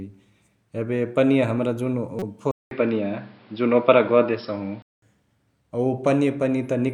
। एबे पनिया हमरा जुन फोहरी पनिया जुन ओपरा गह देसहु उ पनिया पनिया त